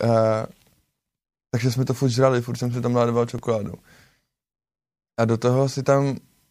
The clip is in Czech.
A, takže jsme to furt žrali, furt jsem se tam ládoval čokoládu. A do toho si tam,